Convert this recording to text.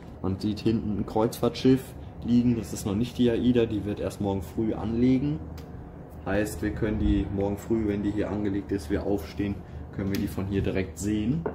man sieht hinten ein Kreuzfahrtschiff liegen. Das ist noch nicht die AIDA, die wird erst morgen früh anlegen. Heißt, wir können die morgen früh, wenn die hier angelegt ist, wir aufstehen, können wir die von hier direkt sehen.